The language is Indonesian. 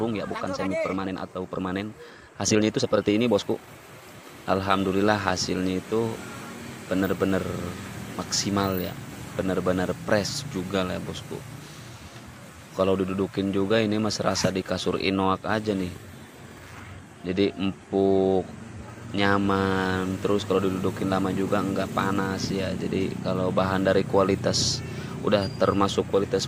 ya, bukan semi permanen atau permanen. Hasilnya itu seperti ini bosku. Alhamdulillah hasilnya itu benar-benar maksimal ya benar-benar pres juga lah bosku kalau didudukin juga ini mas rasa di kasur inoak aja nih jadi empuk nyaman terus kalau didudukin lama juga nggak panas ya jadi kalau bahan dari kualitas udah termasuk kualitas